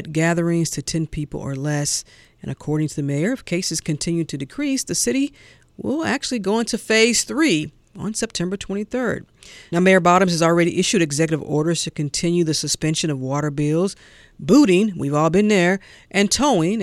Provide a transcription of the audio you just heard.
gatherings to 10 people or less. And according to the mayor, if cases continue to decrease, the city will actually go into phase three on September 23rd. Now, Mayor Bottoms has already issued executive orders to continue the suspension of water bills, booting, we've all been there, and towing,